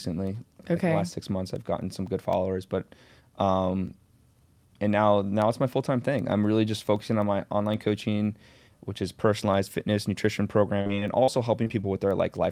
recently. Okay. Like, the last six months, I've gotten some good followers, but, um, and now now it's my full time thing. I'm really just focusing on my online coaching, which is personalized fitness, nutrition programming, and also helping people with their like lifestyle